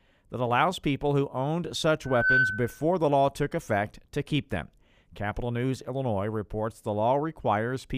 that allows people who owned such weapons before the law took effect to keep them. Capitol News Illinois reports the law requires